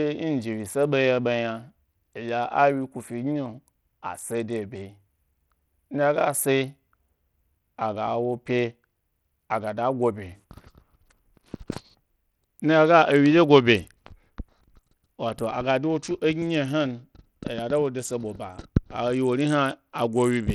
nɗye nji wise ɓe ye ɓem yna eɗye a wyi kufi gni nyi’o, ase de ebye, nɗye aga se, aga wo pye, aga da go’ bye nɗye aga enyi dye go ‘bye wato aya de wotsu e gni nyi han, eɗye a da wo de se ɓo ba ayi wori hna ago’wyi bye